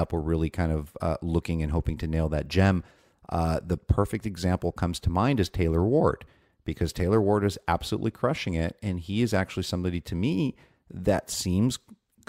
up. We're really kind of uh, looking and hoping to nail that gem. Uh, the perfect example comes to mind is Taylor Ward because Taylor Ward is absolutely crushing it. And he is actually somebody to me that seems